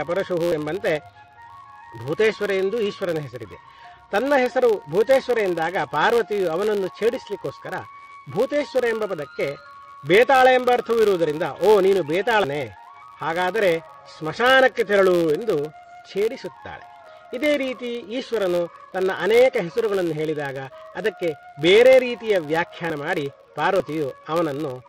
ಪರಶುಹು ಎಂಬಂತೆ ಭೂತೇಶ್ವರ ಎಂದು ಈಶ್ವರನ ಹೆಸರಿದೆ ತನ್ನ ಹೆಸರು ಭೂತೇಶ್ವರ ಎಂದಾಗ ಪಾರ್ವತಿಯು ಅವನನ್ನು ಛೇಡಿಸ್ಲಿಕ್ಕೋಸ್ಕರ ಭೂತೇಶ್ವರ ಎಂಬ ಪದಕ್ಕೆ ಬೇತಾಳ ಎಂಬ ಅರ್ಥವಿರುವುದರಿಂದ ಓ ನೀನು ಬೇತಾಳನೇ ಹಾಗಾದರೆ ಸ್ಮಶಾನಕ್ಕೆ ತೆರಳು ಎಂದು ಛೇಡಿಸುತ್ತಾಳೆ ಇದೇ ರೀತಿ ಈಶ್ವರನು ತನ್ನ ಅನೇಕ ಹೆಸರುಗಳನ್ನು ಹೇಳಿದಾಗ ಅದಕ್ಕೆ ಬೇರೆ ರೀತಿಯ ವ್ಯಾಖ್ಯಾನ ಮಾಡಿ ಪಾರ್ವತಿಯು ಅವನನ್ನು